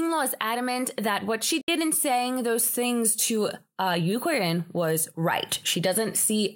Yingluo is adamant that what she did in saying those things to uh, Yu Guiren was right. She doesn't see